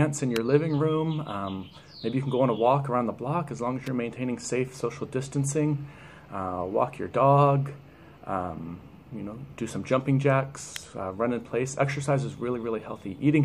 dance in your living room. Um, maybe you can go on a walk around the block as long as you're maintaining safe social distancing. Uh, walk your dog. Um, you know, do some jumping jacks, uh, run in place. Exercise is really, really healthy. Eating